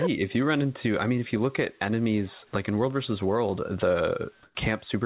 If you run into, I mean, if you look at enemies like in World versus World, the camp